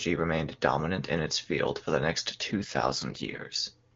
remained dominant in its field for the next two thousand years.